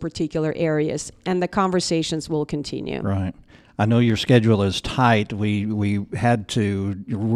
particular areas and the conversations will continue right I know your schedule is tight. We we had to really